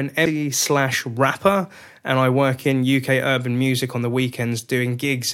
an MC slash rapper and I work in UK urban music on the weekends doing gigs